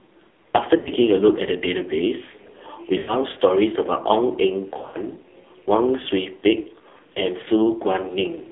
after taking A Look At The Database We found stories about Ong Eng Guan Wang Sui Pick and Su Guaning